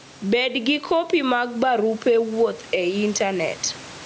Bed gi kopi mag barupe wuoth e intanet.